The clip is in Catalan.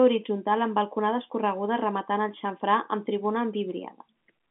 horitzontal amb balconades corregudes rematant el xamfrà amb tribuna envidriada.